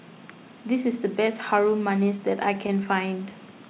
this is the best Harum Manis that I can find